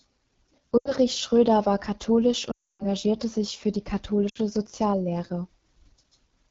Ulrich Schröder war katholisch engagierte sich für die katholische Soziallehre.